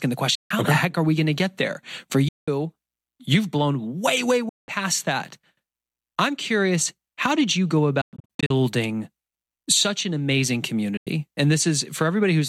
the question, how okay. the heck are we going to get there? For you, you've blown way, way, way past that. I'm curious, how did you go about building such an amazing community. And this is for everybody who's